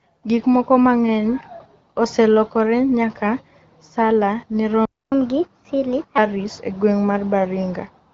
gikmoko mang'eny oselokore nyaka Nsala ne rom gi Seeley Harris e gweng' mar Baringa